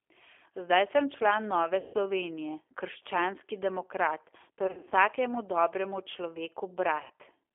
Zdaj sem član Nove Slovenije, krščanski demokrat, torej vsakemu dobremu človeku brat.